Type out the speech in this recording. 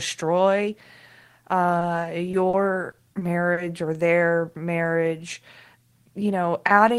destroy uh, your marriage or their marriage you know, adding